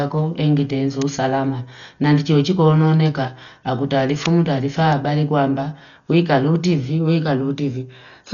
yako, engitenzu, usalama. Na ndichi uchiko onooneka, aguta alifu mwita alifaa abali kwa mba wika lutivi, wika lutivi.